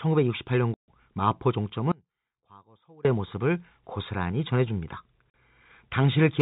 1968년 곡 마포 종점은 모습을 고스란히 전해줍니다. 당시를